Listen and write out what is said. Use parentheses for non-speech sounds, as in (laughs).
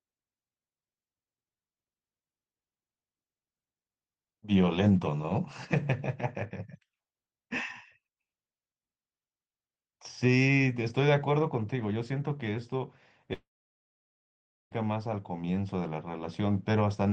Violento, ¿no? (laughs) Sí, te- estoy de acuerdo contigo. Yo siento que esto, más al comienzo de la relación, pero hasta en